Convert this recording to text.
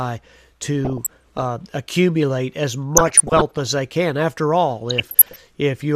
to uh, accumulate as much wealth as they can. After all, if if